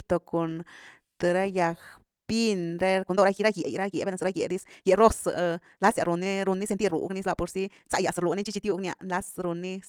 cun th ra gyag pin’re cun doo’ra ra gyé’gi ra gye, valna za ra gyé diz, gýe ros së’ nlasias run ni sentir rug ni zlua purzy nzagyas rluë ni tchi tchi tiug ni nlaz run ni